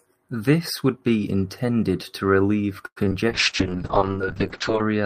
This would be intended to relieve congestion on the Victoria